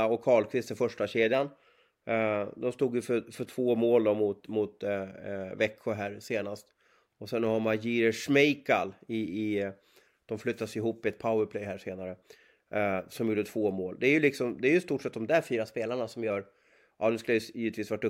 och Karlqvist i första kedjan. Eh, de stod ju för, för två mål då mot, mot eh, eh Växjö här senast. Och sen har man Jir Schmeikal i, i eh, de flyttas ihop i ett powerplay här senare. Eh, som gjorde två mål. Det är ju liksom, det är ju stort sett de där fyra spelarna som gör... Ja, nu skulle jag givetvis varit